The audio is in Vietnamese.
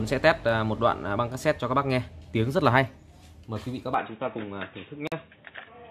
sẽ test à, một đoạn à, băng cassette cho các bác nghe tiếng rất là hay mời quý vị các bạn chúng ta cùng thưởng thức nhé